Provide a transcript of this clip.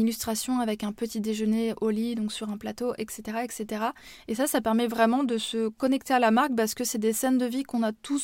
illustration avec un petit déjeuner au lit, donc sur un plateau, etc. etc. Et ça, ça permet vraiment de se connecter à la marque parce que c'est des scènes de vie qu'on a tous